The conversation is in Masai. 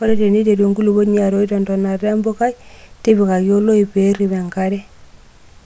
Ore teneiteru enkulukuoni atoi tentonata empukai, tipikaki oloip pee errip enkare.